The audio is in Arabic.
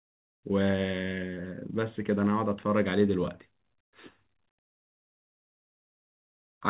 وبس كده انا هقعد اتفرج عليه دلوقتي